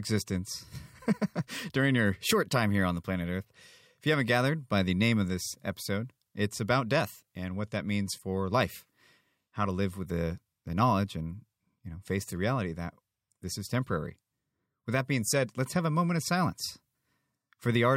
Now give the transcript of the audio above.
existence during your short time here on the planet Earth. If you haven't gathered by the name of this episode, it's about death and what that means for life, how to live with the, the knowledge and you know face the reality that this is temporary. With that being said, let's have a moment of silence for the